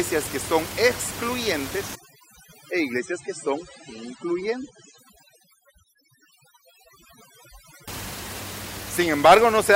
que son excluyentes e iglesias que son incluyentes. Sin embargo, no se